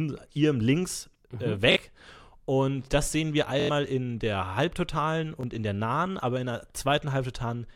un, ihrem links äh, mhm. weg. Und das sehen wir einmal in der Halbtotalen und in der Nahen, aber in der zweiten Halbtotalen